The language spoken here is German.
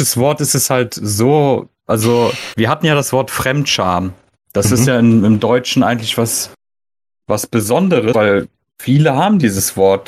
Wort ist es halt so, also wir hatten ja das Wort Fremdscham. Das mhm. ist ja in, im Deutschen eigentlich was, was Besonderes, weil viele haben dieses Wort